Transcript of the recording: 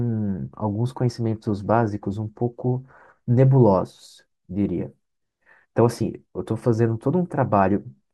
com alguns conhecimentos básicos um pouco nebulosos, diria. Então, assim, eu estou fazendo todo um trabalho